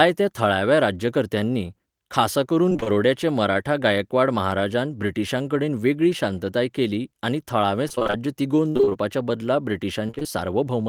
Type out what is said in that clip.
जायत्या थळाव्या राज्यकर्त्यांनी, खासा करून बरोड्याचे मराठा गायकवाड महाराजान ब्रिटिशांकडेन वेगळी शांतताय केली आनी थळावें स्वराज्य तिगोवन दवरपाच्या बदला ब्रिटीशांचें सार्वभौमत्व